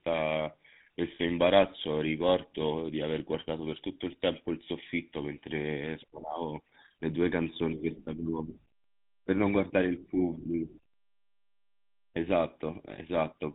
questa- questo imbarazzo ricordo di aver guardato per tutto il tempo il soffitto mentre suonavo le due canzoni che sapevo, per non guardare il pubblico. Esatto, esatto,